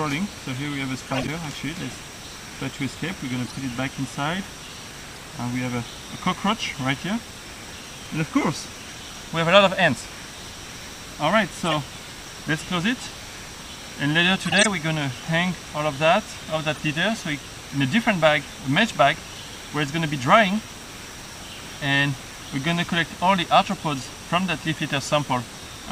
crawling. So here we have a spider actually, let's try to escape. We're going to put it back inside. And we have a, a cockroach right here. And of course, we have a lot of ants. Alright, so Let's close it. And later today we're going to hang all of that, all of that litter, so it, in a different bag, a mesh bag, where it's going to be drying. And we're going to collect all the arthropods from that leaf litter sample